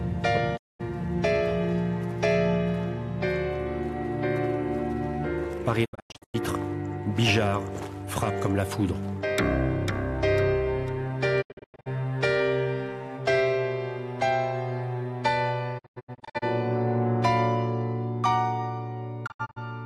Paris Match titre Bijard frappe comme la foudre.